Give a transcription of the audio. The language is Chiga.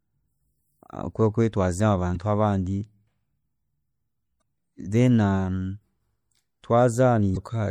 oku bakweetwaaza ahabantu abandi then twaaza ahari, twagaruka